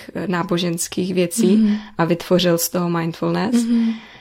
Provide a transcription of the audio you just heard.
eh, náboženských věcí mm. a vytvořil z toho mindfulness. Mm. Mm-hmm.